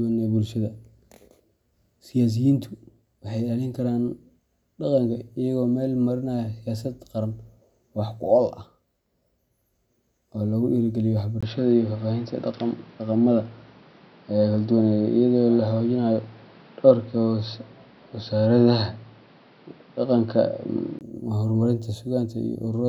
dhaqanka bulshada. Siyaasiyiintu waxay ilaalin karaan dhaqanka iyagoo meel marinaya siyaasad qaran oo wax ku ool ah oo lagu dhiirrigeliyo waxbarashada iyo faafinta dhaqamada kala duwan ee dalka, iyadoo la xoojinayo doorka wasaaradaha iyo hay’adaha dhaqanka sida matxafyada, xarumaha suugaanta, iyo ururada